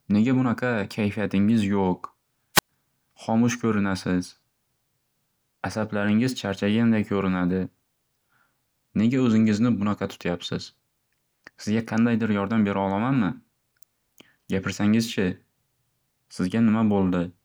Nega bunaqa kayfiyatingiz yoq? Homush ko'rinasiz. Asablaringiz charchaganday ko'rinadi. Nega o'zingizni bunaqa tutyabsiz? Sizga qandaydir yordam bera olamanmi? Gapirsangizchi! Sizga nima bo'ldi?